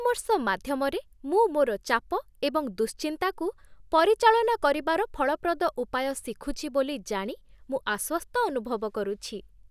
ପରାମର୍ଶ ମାଧ୍ୟମରେ, ମୁଁ ମୋର ଚାପ ଏବଂ ଦୁଶ୍ଚିନ୍ତାକୁ ପରିଚାଳନା କରିବାର ଫଳପ୍ରଦ ଉପାୟ ଶିଖୁଛି ବୋଲି ଜାଣି ମୁଁ ଆଶ୍ୱସ୍ତ ଅନୁଭବ କରୁଛି